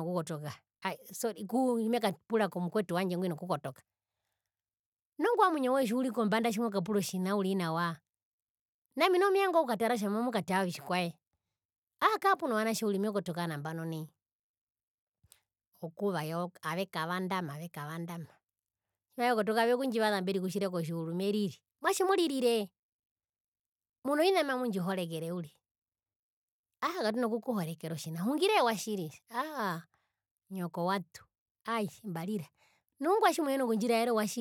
nokukotoka aaha sorry kumekapura komukwetu wandje ngwi nokukotoka, nu ongwae omwinyo woye tjiurikombanda tjimokapura otjina uriri nawa? Nami noho mevanga okukatara kutja mamukatara otjikwae kako kara puno vanatje uriri matukotoka nambano nai, okuvaya avekavandama ovekavandama tjimavekotoka vekundjivaza amberikutjire kotjiuru meriri, mwatje moririye muno vina mbimamundjihorekere uriri aahaa katuna kukuhorekera otjina hungiree owatjiri aahaa nyoko watu aata mbarira nu ongwae tjimuhina kundjiraera owatjiri